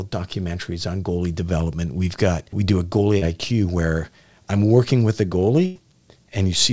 documentaries on goalie development. We've got, we do a goalie IQ where I'm working with a goalie and you see